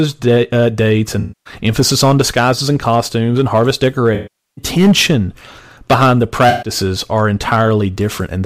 as de- uh, dates and emphasis on disguises and costumes and harvest decoration, intention behind the practices are entirely different, and